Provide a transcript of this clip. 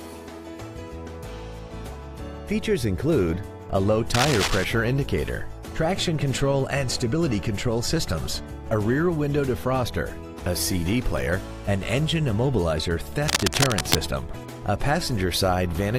Features include a low tire pressure indicator, traction control and stability control systems, a rear window defroster, a CD player, an engine immobilizer theft deterrent system, a passenger side vanity